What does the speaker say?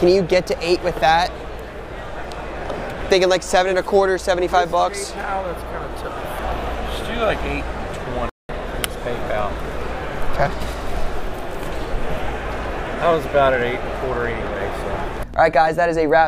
can you get to eight with that? Thinking like seven and a quarter, 75 bucks. PayPal, that's kind of tough. Just do like 820 with PayPal. Okay. I was about at eight and a quarter anyway, so. All right, guys, that is a wrap